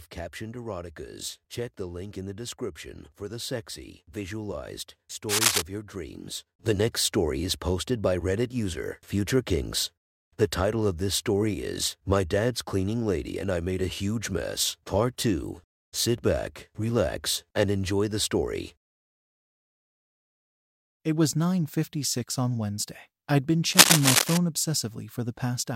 Captioned Eroticas. Check the link in the description for the sexy, visualized stories of your dreams. The next story is posted by Reddit user Future Kings. The title of this story is My Dad's Cleaning Lady and I Made a Huge Mess, Part 2. Sit back, relax, and enjoy the story. It was 9:56 on Wednesday. I'd been checking my phone obsessively for the past